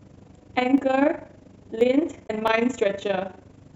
Anchor Lindt and Mind Stretcher